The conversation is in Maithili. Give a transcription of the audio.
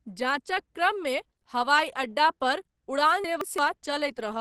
जाँचक क्रममे हवाइ अड्डा पर उड़ान सेवा चलैत